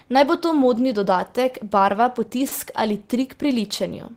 Naj bo to modni dodatek, barva, potisk ali trik pri ličenju.